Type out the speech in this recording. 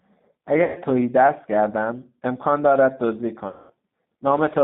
اگر تهیدست گردم امکان دارد دزدی کنم نام تو